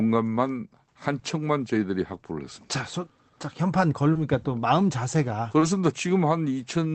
공간만 한 척만 저희들이 확보를 했습니다. 자, 소, 자 현판 걸으니까 또 마음 자세가 그렇습니다. 지금 한 2000,